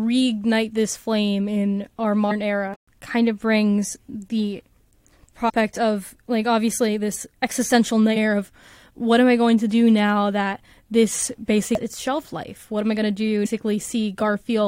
reignite this flame in our modern era kind of brings the prospect of like obviously this existential nightmare of what am I going to do now that this basically its shelf life? What am I going to do basically see Garfield